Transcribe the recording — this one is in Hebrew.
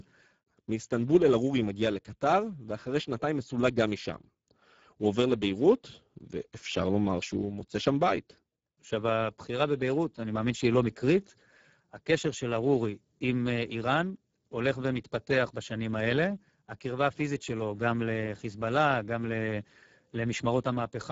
מאיסטנבול אל ארורי מגיע לקטר, ואחרי שנתיים מסולק גם משם. הוא עובר לביירות, ואפשר לומר שהוא מוצא שם בית. עכשיו, הבחירה בביירות, אני מאמין שהיא לא מקרית. הקשר של ארורי עם אה, איראן הולך ומתפתח בשנים האלה. הקרבה הפיזית שלו גם לחיזבאללה, גם למשמרות המהפכה